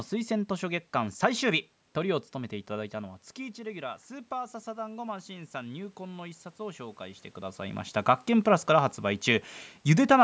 推薦図書月間最終日トリを務めていただいたのは月1レギュラースーパーササダンゴマシンさん入魂の一冊を紹介してくださいました学研プラスから発売中ゆで